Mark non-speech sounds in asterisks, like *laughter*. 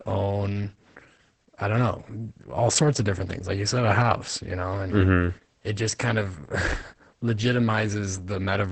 own I don't know, all sorts of different things. Like you said, a house, you know, and mm-hmm. it just kind of *laughs* legitimizes the metaverse